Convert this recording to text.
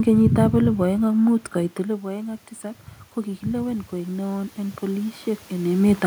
kenyitab 2005 koit 2007 kokikilewen koek neon en bolisyeek en emet